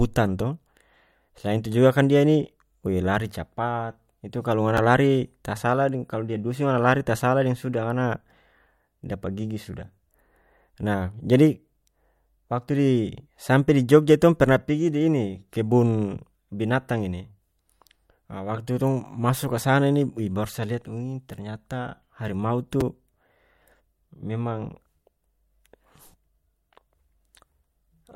hutan to selain itu juga kan dia ini we lari capat itu kalo ngana lari tasalah deng kalo dia dusu ngana lari tasalah deng sudah ngana dapa gigi sudah nah jadi waktu di sampe di jogja tong pernah pigi di ini kebun binatang ini ah waktu tong maso kasana ini baru saya lihat itu ini ternyata harimau tu memang